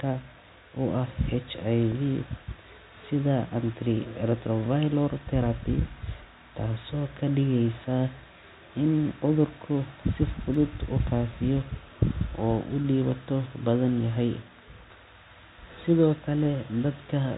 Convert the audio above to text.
u ah hiv sida antri retrovaylor terapi ta soo ka liiisa in u dhorku siftulut u kaafiyo oo u liiwato badan ya hayi. Sido kale badka